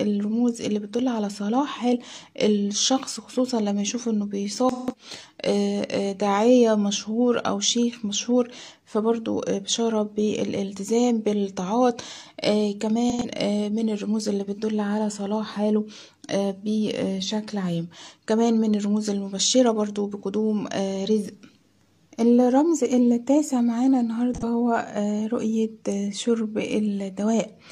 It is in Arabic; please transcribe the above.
الرموز اللي بتدل على صلاح حال الشخص خصوصا لما يشوف انه بيصافح آه، آه، داعية مشهور او شيخ مشهور فبرضو آه، بشارة بالالتزام بالطاعات كمان من الرموز اللي بتدل على صلاح حاله بشكل عام كمان من الرموز المبشرة برضو بقدوم رزق الرمز التاسع معانا النهاردة هو آه، رؤية آه، شرب الدواء